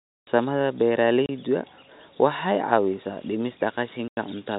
Farsamada beeralayda waxay caawisaa dhimista qashinka cuntada.